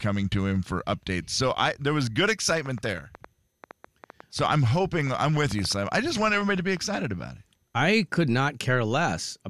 coming to him for updates. So I there was good excitement there. So I'm hoping I'm with you, Slim. I just want everybody to be excited about it. I could not care less